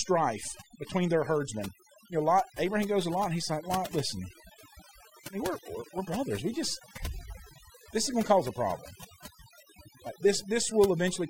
strife between their herdsmen, you know, Lot, Abraham goes to Lot, and he's like, Lot, listen I mean, we're, we're, we're brothers. We just, this is going to cause a problem. Like this, this will eventually